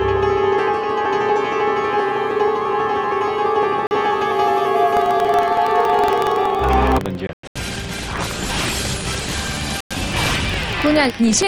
姑娘，你先